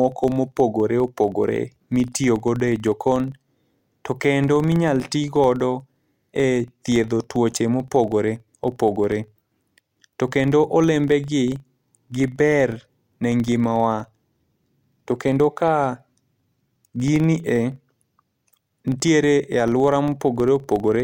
moko ma opogore opogore ma itiyo godo e jokon. To kendo ma inyalo ti godo e thiedho tuoche ma opogore opogore. To kendo olembe gi, giber ne ngima wa. Ko tendo ka gini e nitiere e alwora mopogore opogore,